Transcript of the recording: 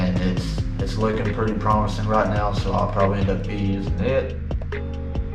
it's it's looking pretty promising right now, so I'll probably end up be using it.